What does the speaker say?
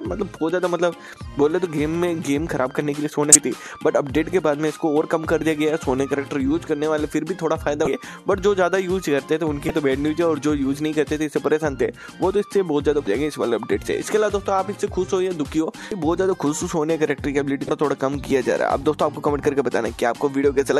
मतलब बहुत ज़्यादा मतलब बोले तो गेम में गेम खराब करने के लिए सोनिया थी बट अपडेट के बाद में इसको और कम कर दिया गया है सोने करेक्टर यूज करने वाले फिर भी थोड़ा फायदा लेंगे बट जो ज़्यादा यूज करते थे उनके तो बैड न्यूज है और जो यूज नहीं करते थे इससे परेशान थे वो तो इससे बहुत ज़्यादा जाएंगे इस वाले अपडेट से इसके अलावा दोस्तों आप इससे खुश हो या दुखी हो बहुत ज़्यादा खुश सोने करेक्टर की एबिलिटी थोड़ा थोड़ा कम किया जा रहा है आप दोस्तों आपको कमेंट करके बताना कि आपको वीडियो कैसा